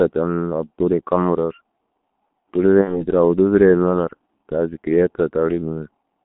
tani iŋa lau taŋuu gii caŋ gir. Girdire duro aŋ buzure hinna na daa zêkeriyata tari ni.